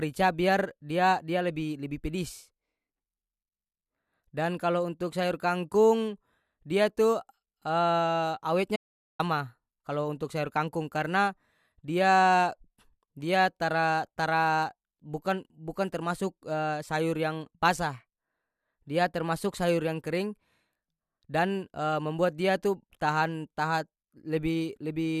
rica biar dia- dia lebi- lebi pedis dan kalo untuk sayur kangkung dia tu awetnya lama kalo untuk sayur kangkung karena dia- dia tara- tara bukan- bukan termasuk sayur yang basah dia termasuk sayur yang kering dan membuat dia tu tahan tahat lebi lebi-